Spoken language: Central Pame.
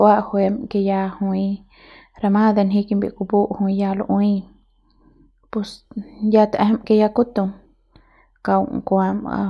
su'ua juem ke ya jui rama de nji kimbiep kupu jui ya lu'ui pus ya ta'ejem ke ya kutu kaung kuam a